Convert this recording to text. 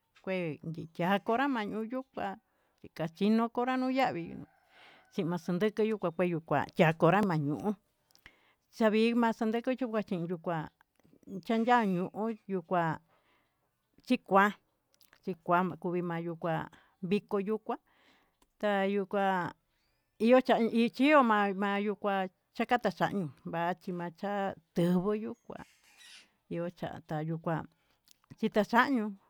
Kué yich'a konrá mayuyu, kuá kachino konrá ñuu yavii chimanxadeku kuya'a nuu kuá chi'á konrama ñuu xanima'a xandekuu yuu kuá chín yuu kuá chanda ñi'u yuu kuá chikoá, chikua kumi mayuu kuá vikó yuu kuá tayiu kuá iho chimakui yee amayuu kuá chata tachañió vachima'a chá tiuvuu yuu kuá yio cha'a tayuu kuá kitachañió